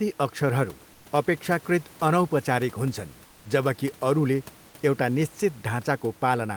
अक्षरहरू अपेक्षाकृत अनौपचारिक हुन्छन्, जबकि अरूले एउटा निश्चित ढाँचाको पालना